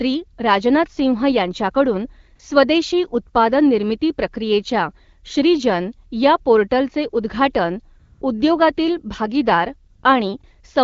राजनाथसिंह यांच्याकडून स्वदेशी उत्पादननिर्मिती प्रक्रियेच्या श्रीजन या पोर्टलचे उदघाटन, उद्योगातील भागीदार आणि